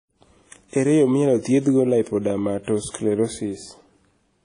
ere yoo minyalo dhiedh go lipodermatosclerosis?